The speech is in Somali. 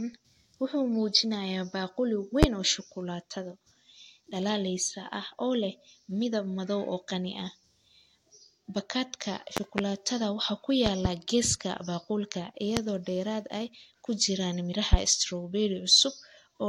wuxuu muujinayaa baqul wayn oo shuklaata dhalalaysa ah oo leh midab madow oo qani ah. Bakadka shuklaattada waxaa ku yaala geeska baqulka iyadoo dheeraad ay ku jiraan miraha strawberry ucusuub oo